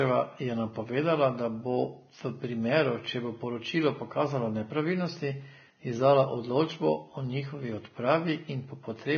je napovedala, da bo v primeru, če bo poročilo pokazalo nepravilnosti, izdala odločbo o njihovi odpravi in po potrebi